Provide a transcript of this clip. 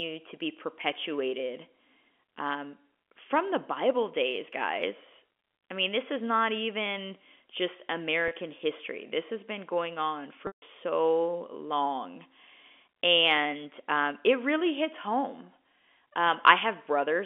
to be perpetuated um, from the Bible days, guys. I mean, this is not even just American history. This has been going on for so long. And um, it really hits home. Um, I have brothers